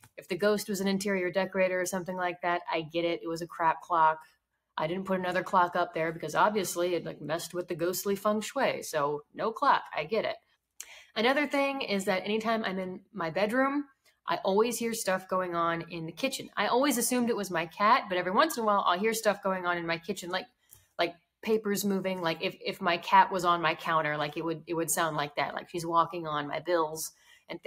if the ghost was an interior decorator or something like that, I get it. It was a crap clock. I didn't put another clock up there because obviously it like messed with the ghostly feng shui. So no clock. I get it. Another thing is that anytime I'm in my bedroom, I always hear stuff going on in the kitchen. I always assumed it was my cat, but every once in a while I'll hear stuff going on in my kitchen, like like papers moving, like if, if my cat was on my counter, like it would it would sound like that, like she's walking on my bills and